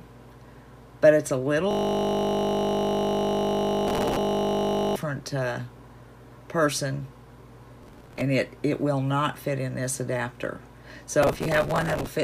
but it's a little different uh, person and it, it will not fit in this adapter. So if you have one that'll fit